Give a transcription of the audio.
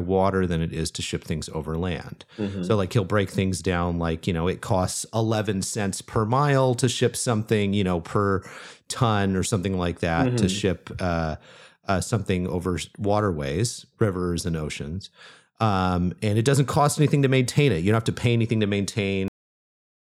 water than it is to ship things over land. Mm-hmm. So like he'll break things down like, you know, it costs 11 cents per mile to ship something, you know, per ton or something like that mm-hmm. to ship uh, uh, something over waterways, rivers and oceans. Um, and it doesn't cost anything to maintain it. You don't have to pay anything to maintain